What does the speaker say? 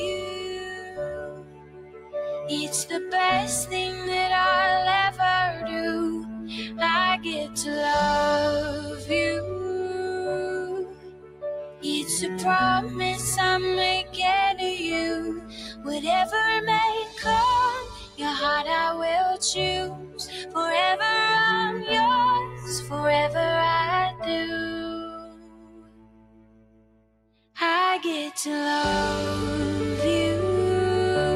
you. It's the best thing that I'll ever do. I get to love you. It's a promise. I get to low